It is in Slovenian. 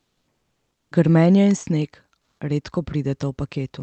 Grmenje in sneg redko prideta v paketu.